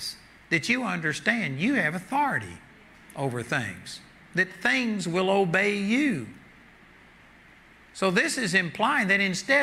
that you understand you have authority over things, that things will obey you. So, this is implying that instead